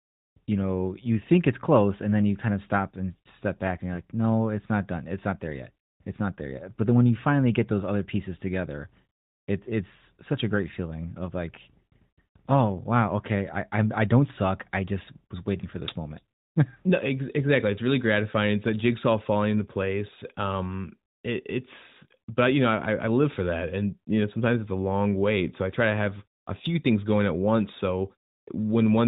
you know, you think it's close and then you kind of stop and step back and you're like, no, it's not done. It's not there yet. It's not there yet. But then when you finally get those other pieces together, it, it's such a great feeling of like, oh, wow, okay, I, I'm, I don't suck. I just was waiting for this moment. no, ex- exactly. It's really gratifying. It's a jigsaw falling into place. Um, it, it's but you know, I, I live for that, and you know, sometimes it's a long wait, so I try to have a few things going at once. So when one